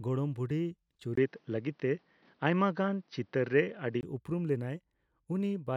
ᱜᱚᱲᱚᱢ ᱵᱩᱰᱷᱤ ᱪᱩᱨᱤᱛ ᱞᱟᱹᱜᱤᱫᱛᱮ ᱟᱭᱢᱟ ᱜᱟᱱ ᱪᱤᱛᱟᱹᱨ ᱨᱮ ᱟᱹᱰᱤ ᱩᱯᱨᱩᱢ ᱞᱮᱱᱟᱭ ᱾ ᱩᱱᱤ